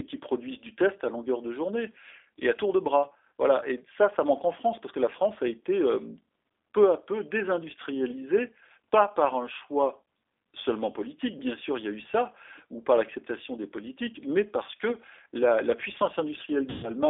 qui produisent du test à longueur de journée et à tour de bras. Voilà, et ça, ça manque en France, parce que la France a été euh, peu à peu désindustrialisée, pas par un choix seulement politique, bien sûr, il y a eu ça, ou par l'acceptation des politiques, mais parce que la puissance industrielle de l'Allemagne